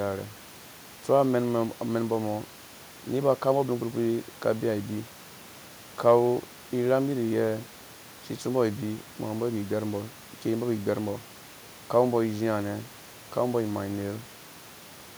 hare ustsua amen mbɔ amɔɔ miba kau mbɔ ubinkpi uku ubee abi ukau irham iyiriyɛ asi itsumbo abi kuma umbo ai gbigbermbo ukau mbɔ izhia nɛ ukau mbɔ imaner